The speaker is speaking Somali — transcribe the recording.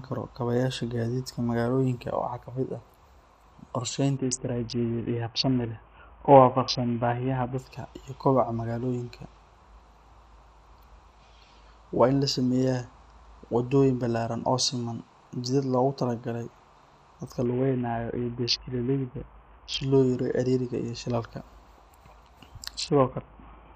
Karo, waa kobaca magaaloyinka, waa in lasameeyo wada balaaran, si loo yareeyo,